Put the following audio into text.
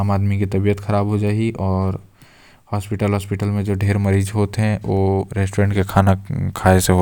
जाए।